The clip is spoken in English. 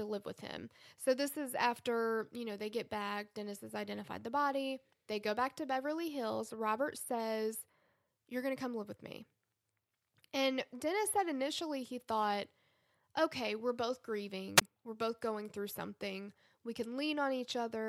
to live with him. So, this is after, you know, they get back, Dennis has identified the body, they go back to Beverly Hills. Robert says, You're going to come live with me. And Dennis said initially he thought, okay, we're both grieving, we're both going through something. We can lean on each other.